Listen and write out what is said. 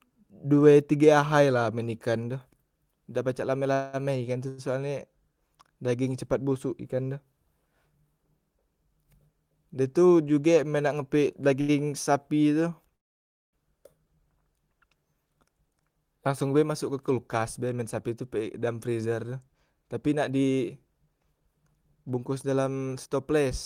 Due, tige ahai la men ikan tu dak pacak lame- lame ikan tu soalnye dageng e cepat bosok ikan tu, dah tu jugek men nak ngepek dageng sapi tu, langsung be masok ke kulkas be men sapi tu, pek dalam frizer tu, tapi nak di bongkos dalam setoples